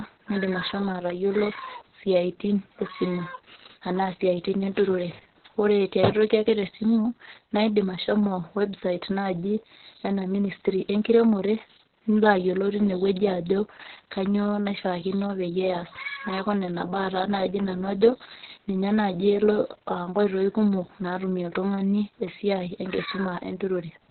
indim ashomo atayiolo siatini esimu anaa siatin enturore, ore si aitoki tesimu na indim ashomo[website nai ena ministry enkiremore nilo ayiolou tinewueji ajobkanyio naishaakino peyie easi neaku nona baa nai nanu ajo elo aa nkoitoi kumok natumieb oltungani esiai enkisuma enturore.